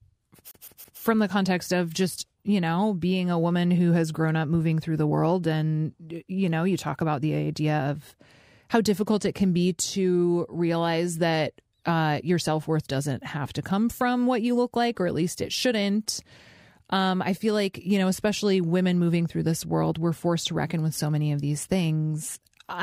from the context of just you know being a woman who has grown up moving through the world and you know you talk about the idea of how difficult it can be to realize that uh, your self worth doesn't have to come from what you look like, or at least it shouldn't. Um, I feel like, you know, especially women moving through this world, we're forced to reckon with so many of these things.